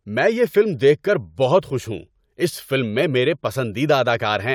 میں یہ فلم دیکھ کر بہت خوش ہوں۔ اس فلم میں میرے پسندیدہ اداکار ہیں۔